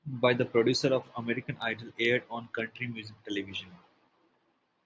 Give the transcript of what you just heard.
by the producers of "American Idol", aired on Country Music Television.